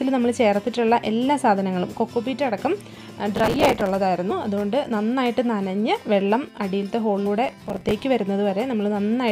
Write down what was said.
നമ്മൾ ചേർത്തിട്ടുള്ള എല്ലാ സാധനങ്ങളും കൊക്കോപീറ്റ് അടക്കം ഡ്രൈ ആയിട്ടുള്ളതായിരുന്നു അതുകൊണ്ട് നന്നായിട്ട് നനഞ്ഞ് വെള്ളം അടിയിലത്തെ ഹോളിലൂടെ പുറത്തേക്ക് വരുന്നത് വരെ നമ്മൾ നന്നായിട്ട്